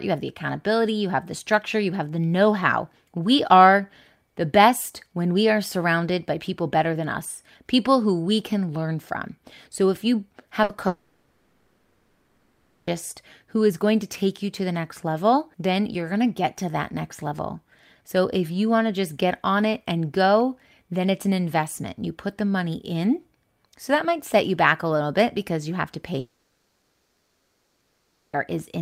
you have the accountability, you have the structure, you have the know how. We are the best when we are surrounded by people better than us, people who we can learn from. So if you have a coach strategist who is going to take you to the next level, then you're going to get to that next level. So if you want to just get on it and go, then it's an investment. You put the money in. So that might set you back a little bit because you have to pay there is